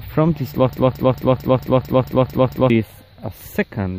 from this this a second